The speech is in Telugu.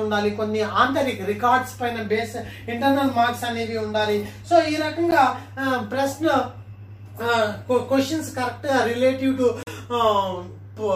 ఉండాలి కొన్ని ఆంతరిక రికార్డ్స్ పైన బేస్ ఇంటర్నల్ మార్క్స్ అనేవి ఉండాలి సో ఈ రకంగా ప్రశ్న క్వశ్చన్స్ కరెక్ట్గా రిలేటివ్ టు